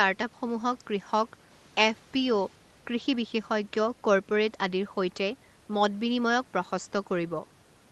ষ্টাৰ্টআপসমূহক কৃষক, এফপিঅ, কৃষি বিশেষজ্ঞ, কৰ্পৰেট আদিৰ সৈতে মত বিনিময়ক প্ৰশস্ত কৰিব।